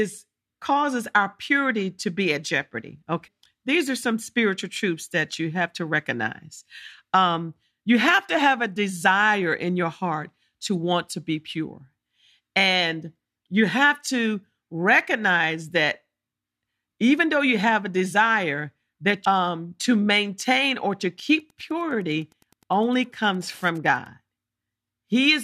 is causes our purity to be at jeopardy. Okay, these are some spiritual truths that you have to recognize. Um, you have to have a desire in your heart to want to be pure. And you have to recognize that even though you have a desire, that um, to maintain or to keep purity only comes from God. He is